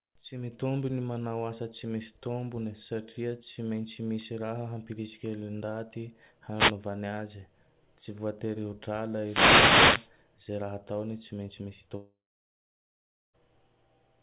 Tsy mitombony manao asa tsy misy tombony satria tsy maintsy misy raha hapirisiky kely ndaty hanaovany aze. Tsy voatery ho drala i reke io fa ze raha ataony tsy maintsy misy